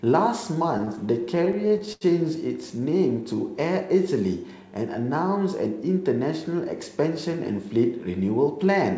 last month the Carrier changed its name to Air Italy and announced an international expansion and fleet renewal plan